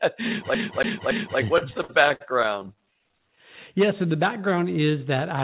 like what's the background? Yeah, so the background is that